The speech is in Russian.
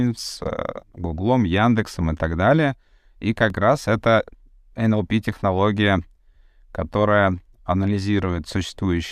с э, Гуглом, Яндексом и так далее. И как раз это NLP-технология, которая анализирует существующие